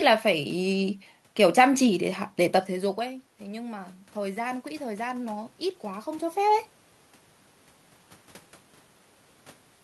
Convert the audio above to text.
là phải kiểu chăm chỉ để hạ- để tập thể dục ấy. Thế nhưng mà thời gian quỹ thời gian nó ít quá không cho phép ấy.